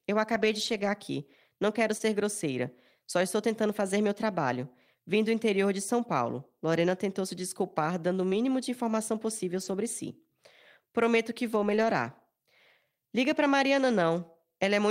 eu acabei de chegar aqui. Não quero ser grosseira. Só estou tentando fazer meu trabalho. Vim do interior de São Paulo. Lorena tentou se desculpar, dando o mínimo de informação possível sobre si. Prometo que vou melhorar. Liga para Mariana, não. Ela é muito